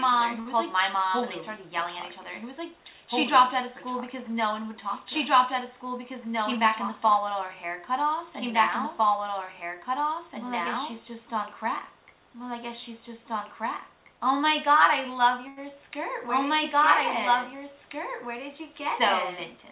mom called my mom and they started yelling at each other and it was like totally retarded. She dropped out of school because no one would talk to her. Came back in the fall with all her hair cut off and now, well, I guess she's just on crack. Oh my God, I love your skirt. Where did you get it? so vintage.